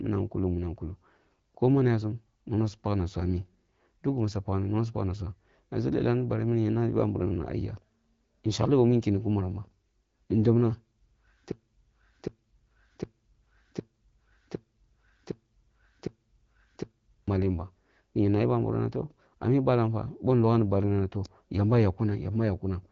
mīnam ni mun kulung ko ni man yasun su’no na pag nasuwa ami dug-gimi su pagni su nona pag nasuwa ami’mi yanzu lelah mini bari mini nya nabi ɓa’nburum na ayya ishagle bamu nkeni kun molong ba, ndomna mallen, ba nya nabi bah-mogoh na toh, ami balam fa boh nlog’am ni bari. to na yamba